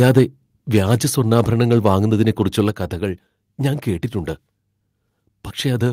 അറിയാതെ വ്യാജ സ്വർണ്ണാഭരണങ്ങൾ വാങ്ങുന്നതിനെക്കുറിച്ചുള്ള കഥകൾ ഞാൻ കേട്ടിട്ടുണ്ട്, പക്ഷെ അത്